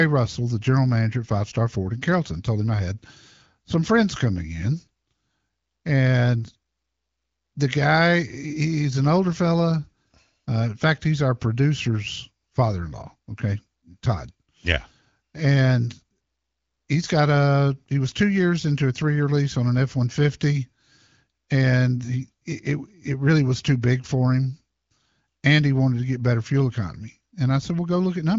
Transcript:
Russell, the general manager at Five Star Ford in Carrollton. Told him I had some friends coming in, and the guy he's an older fella. Uh, in fact, he's our producer's father-in-law. Okay, Todd. Yeah, and he's got a he was two years into a three year lease on an F one fifty, and he it it really was too big for him, and he wanted to get better fuel economy. And I said, well, go look at